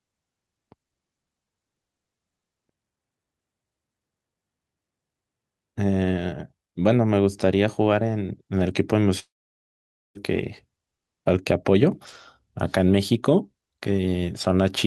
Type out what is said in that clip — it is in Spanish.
Eh, bueno, me gustaría jugar en, en el equipo de mi al que, al que apoyo, acá en México, que son las